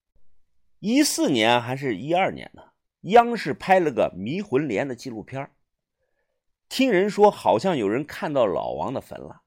”。一四年还是一二年呢？央视拍了个《迷魂连》的纪录片听人说，好像有人看到老王的坟了。